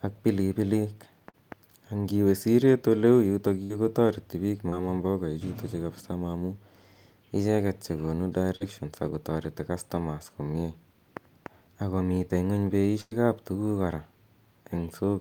ak pilipilik. Angiwe siret ole u yutayu ko tareti pich mama mboga ichutachu amu icheget che konu directions ak ko tareti customers komye. Ako miten ng'uny peishek ap tuguk kora eng' cs]soko.